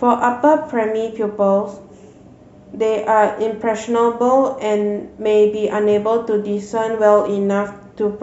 for upper pupils they are impressionable and may be unable to discern well enough to